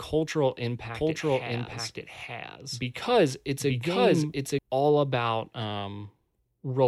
cultural impact it has because it's a game all about um,